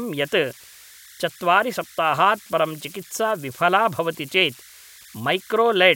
यत् चत्वारि सप्ताहात् परं चिकित्सा विफला भवति चेत् मैक्रोलैड्